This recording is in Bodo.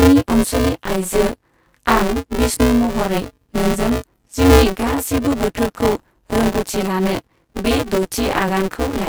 आंनि अनसुलि आइजो, आं, विष्णु महरै नोंजों जिउनि गासैबो बोथोरखौ रोंगौथि लानो बे द'थि आगानखौ